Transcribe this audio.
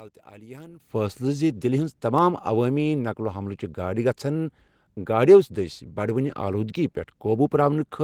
عدالتہِ عالیہ ہن فٲصلہٕ زِ دِلہِ ہٕنٛزِٕ تمام عوٲمی نقل و حملٕچہ گاڈِ گژھن گاڈِٮ۪و دٔسۍ بڈوٕنہِ ٲلوٗدگی پٮ۪ٹھ قوبو پرٛاونہٕ